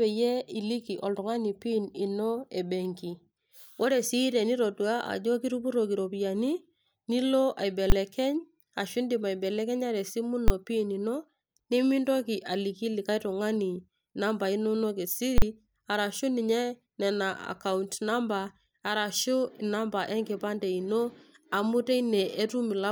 peyie iliki oltung'ani PIN ino ebenki. Ore si tenitodua ajo kitupurroki ropiyaiani, nilo aibelekeny ashu idim aibelekenya tesimu ino PIN ino, nimintoki aliki likae tung'ani nambai nonok esiri, arashu ninye nena account number ,arashu inamba enkipande ino, amu teine etum